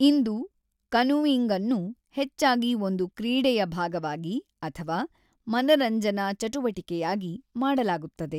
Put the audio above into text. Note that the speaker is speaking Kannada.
ಇಂದು ಕನೂಯಿಂಗ್ಅನ್ನು ಹೆಚ್ಚಾಗಿ ಒಂದು ಕ್ರೀಡೆಯ ಭಾಗವಾಗಿ ಅಥವಾ ಮನರಂಜನಾ ಚಟುವಟಿಕೆಯಾಗಿ ಮಾಡಲಾಗುತ್ತದೆ.